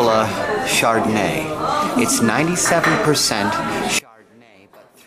Chardonnay. It's 97% Chardonnay, but